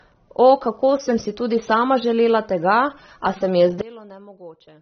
O, kako sem si tudi sama želela tega, a se mi je zdelo nemogoče.